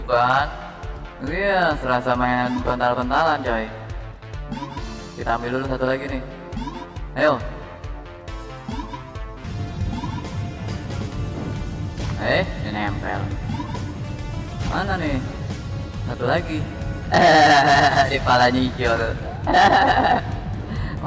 kan iya serasa main pental-pentalan coy kita ambil dulu satu lagi nih ayo eh ini nempel mana nih satu lagi di palanya hijau